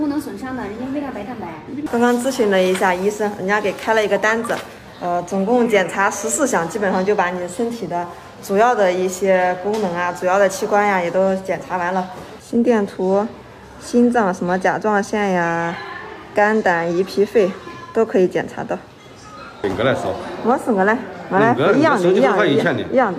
功能损伤的，人家微塔白蛋白。刚刚咨询了一下医生，人家给开了一个单子，呃，总共检查十四项，基本上就把你身体的主要的一些功能啊，主要的器官呀，也都检查完了。心电图，心脏什么，甲状腺呀，肝胆胰脾肺都可以检查到。哪个来说？我先来。一样的，一样的，一样的。